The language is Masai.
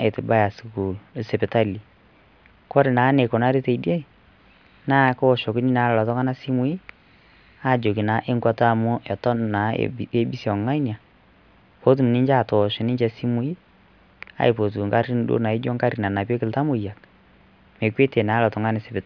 itu ibaya sipitali kore naa nikunari teidie naa kooshokini naa lolo tung'anak simui ajoki naa enkuata amu eton naa ebisiong ng'ania potum ninche atoosh ninche isimui aipotu ingarrin duo naijo ngarri nanapieki iltamoyiak mekwetie naa ilo tung'ani